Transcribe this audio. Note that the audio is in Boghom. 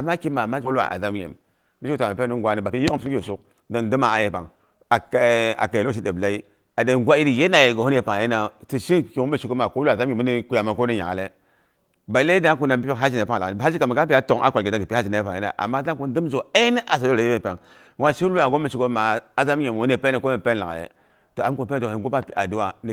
Ama ki mamaki iwai a zam nyim, mi zheko to ngwani pangnyinu ngwani bapi yo'ghim, sukghe suk dang dema a yepang. A a kei lokashi dəplei, yada ngwa iri yanayi gohin yepang nyinawu. Ti sheikh kugu ma sheni kuyame ko ni nya'ghale? Balle ko pyok dang ko dang bi pyok haji na yepang laghai, da haji kam ga pi'iya to'gh da ghipi azimina yepang. Ama am sam ko ndim zo ku a saudi arabia yepang, ti iwaigu mishiku ma azam nyimu ni pen ko ni pen laghaiye? Toh amkwa pena nguba pi adu'a ni